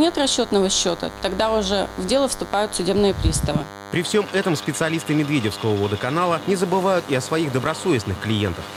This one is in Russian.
нет расчетного счета, тогда уже в дело вступают судебные приставы. При всем этом специалисты Медведевского водоканала не забывают и о своих добросовестных клиентах.